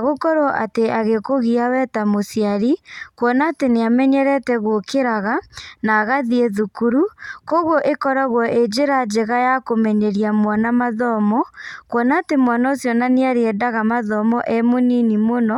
ndegukorwo atĩ agĩkũgia we ta mũciari, kuona atĩ nĩ amenyerete gũkĩraga, na agathiĩ thukuru, kwoguo ĩkoragwo ĩ njĩra njega ya kũmenyeria mwana mathomo, kuona atĩ mwana ũcio ona nĩ arĩendaga mathomo e mũnini mũno,